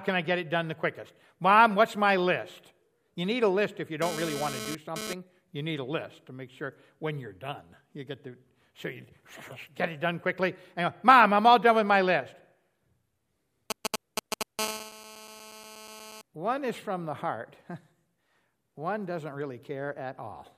can I get it done the quickest? Mom, what's my list? You need a list if you don't really want to do something, you need a list to make sure when you're done. You get to, so you get it done quickly. And, Mom, I'm all done with my list. One is from the heart. One doesn't really care at all.